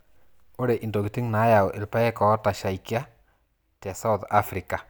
ore intokitin naayau irpaek ootashaikia te south africa.